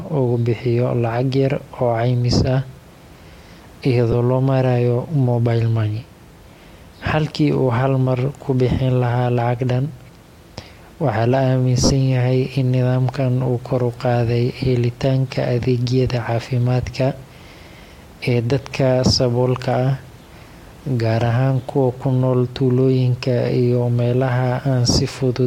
ugu bixiyo lacag yar oo ceymis ah ayado loo maraayo mobile money ,halki uu hal mar kubixin lahaa lacag dan, nidaamkan kor uqaade helitaanka adeegyada cafimaad ee dadka saboolka ah, gaar ahaan kuwa kunool tuuloyinka iyo melaha aan si fudud